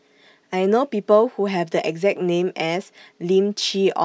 I know People Who Have The exact name as Lim Chee